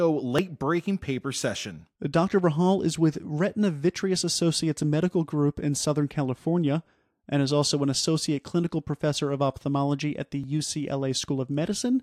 late breaking paper session. Dr. Rahhal is with Retina Vitreous Associates Medical Group in Southern California and is also an associate clinical professor of ophthalmology at the UCLA School of Medicine